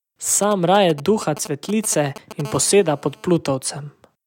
Sam raje duha cvetlice in poseda pod plutovcem.